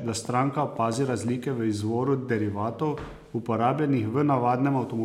da stranka opazi razlike v izvoru derivatov, uporabljenih v navadnem